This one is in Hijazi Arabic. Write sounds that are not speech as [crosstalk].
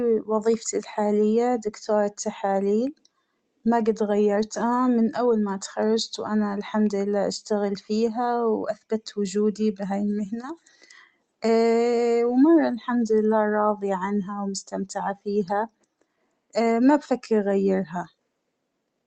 وظيفتى الحالية دكتورة تحاليل ، ما جت غيرتها من أول ما تخرجت وأنا الحمد لله أشتغل فيها ، وأثبت وجودى بهاى المهنة ، [hesitation] ومرة الحمد لله راضية عنها ومستمتعة فيها اا- ما بفكر أغيرها ،